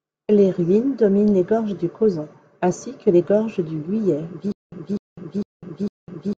Les ruines dominent les gorges du Cozon, ainsi que les gorges du Guiers Vif.